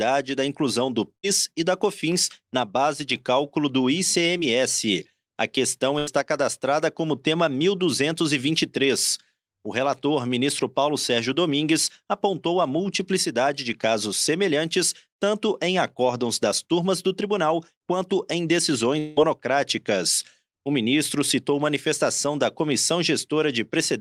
da inclusão do PIS e da COFINS na base de cálculo do ICMS. A questão está cadastrada como tema 1223. O relator, ministro Paulo Sérgio Domingues, apontou a multiplicidade de casos semelhantes, tanto em acórdãos das turmas do tribunal quanto em decisões monocráticas. O ministro citou manifestação da Comissão Gestora de